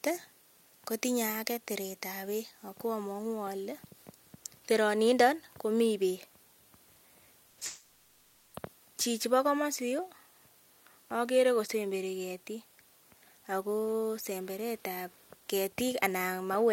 ih kotinye ake teret ab beek akwomong'u ole terinindo komii beek chichi bo komosi yuu okere kosemberi ketik ako semberet ab ketiik anan mauek